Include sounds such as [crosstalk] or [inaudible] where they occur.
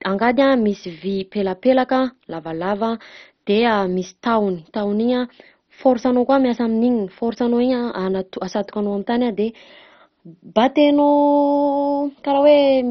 angady a misy vy pelapelaka, lavalava, de [hesitation] misy tahony, tahony igny a force anao koa miasa amin'igny, force anao igny a anato- asatokanao am'tany a de batainao [hesitation] karaha hoe